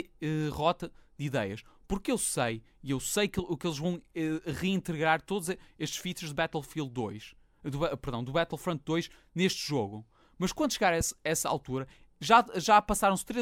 uh, rota de ideias. Porque eu sei, e eu sei que, que eles vão uh, reintegrar todos estes features de Battlefield 2, do, perdão, do Battlefront 2 neste jogo. Mas quando chegar a essa, essa altura, já, já passaram-se 3